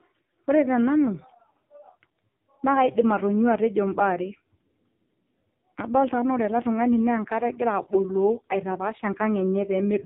ore te nanu naa kaidim atonyua atejo imbaa are adolta anaa ore ele tung'ani naa enkare egira aboloo aitapash enkang enye pemedoiki